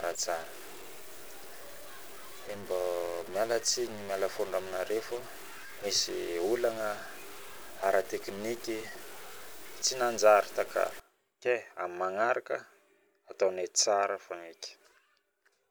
tsaratsara mbao mialatsigny fa nisy olagna aratekniky tsy nanjary taka kay aminy magnaraka ataonay tsara foeky